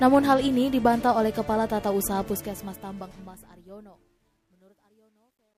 Namun hal ini dibantah oleh Kepala Tata Usaha Puskesmas Tambang Emas Aryono. Menurut Aryono, Vera